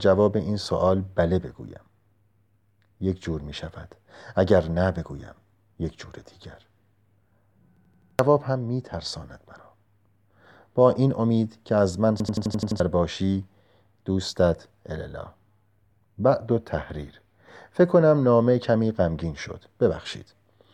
جواب این سوال بله بگویم یک جور می شود اگر نه بگویم یک جور دیگر جواب هم می ترساند مرا با این امید که از من باشی دوستت اللا بعد دو تحریر فکر کنم نامه کمی غمگین شد ببخشید